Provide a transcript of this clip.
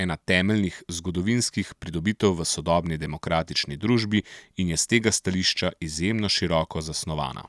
ena temeljnih, zgodovinskih pridobitev v sodobni demokratični družbi in je s tega stališča izjemno široko zasnovana.